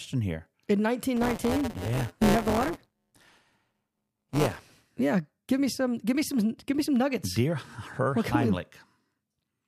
question here. In 1919, yeah, you have the letter. Yeah, yeah. Give me some. Give me some. Give me some nuggets. Dear Herr Heimlich,